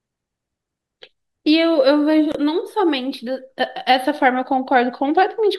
E eu, eu vejo não somente do- eh, essa forma, eu concordo completamente